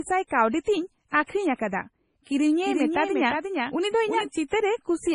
ᱠᱟᱹᱣᱰᱤ ᱛᱮᱧ ᱟᱹᱠᱷᱨᱤᱧ ᱟᱠᱟᱫᱟ ᱾ ᱠᱤᱨᱤᱧᱤᱭᱟᱹᱭ ᱢᱮᱛᱟᱫᱤᱧᱟ ᱩᱱᱤ ᱫᱚ ᱤᱧᱟᱜ ᱪᱤᱛᱟᱹᱨᱮ